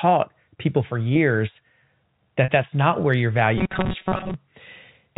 taught people for years that that's not where your value comes from.